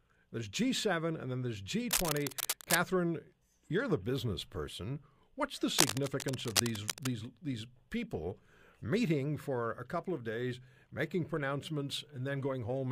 there's G7 and then there's G20. Catherine, you're the business person. What's the significance of these, these, these people meeting for a couple of days, making pronouncements, and then going home